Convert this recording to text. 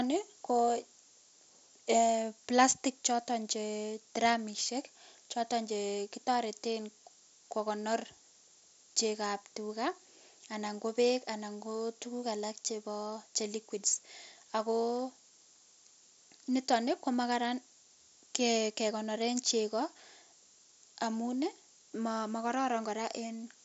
iih koo plastic cs} choton che tiramisiek choton chegitoreten kegonor cheegab tugaa anan ko beek anan ko tugug alak che liguids agoo niton komagaran kegonoren chego amun iih mogororo koraa en